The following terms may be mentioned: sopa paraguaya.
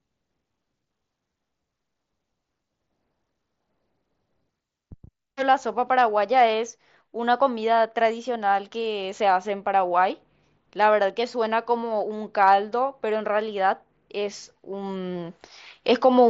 La sopa paraguaya es una comida tradicional que se hace en Paraguay. La verdad que suena como un caldo, pero en realidad es un, es como